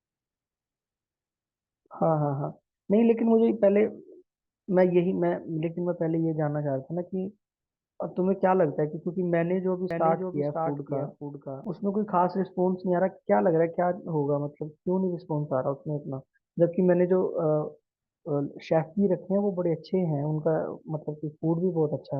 हाँ हाँ हाँ नहीं लेकिन मुझे पहले मैं यही मैं लेकिन मैं पहले ये जानना चाह रहा था ना कि अब तुम्हें क्या लगता है कि क्योंकि मैंने जो अभी स्टार्ट किया है फूड का उसमें कोई खास रिस्पॉन्स नहीं आ रहा क्या लग रहा है क्या होगा मतलब क्यों नहीं रिस्पॉन्स आ रहा उसमें इतना जबकि मैंने जो शेफ भी रखे हैं वो बड़े अच्छे हैं उनका मतलब कि फूड भी बहुत अच्छा है